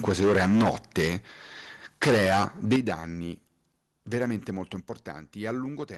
5-6 ore a notte, crea dei danni veramente molto importanti e a lungo